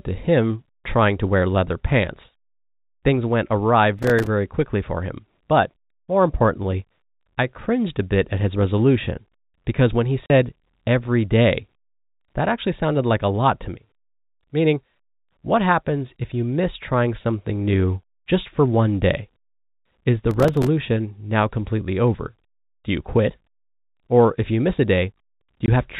to him trying to wear leather pants. Things went awry very, very quickly for him, but more importantly, I cringed a bit at his resolution because when he said every day, that actually sounded like a lot to me. Meaning, what happens if you miss trying something new just for one day? Is the resolution now completely over? Do you quit? Or if you miss a day, do you have to